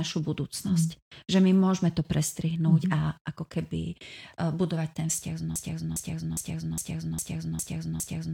našu budúcnosť. Mm. Že my môžeme to prestrihnúť mm. a ako keby e, budovať ten vzťah znovu.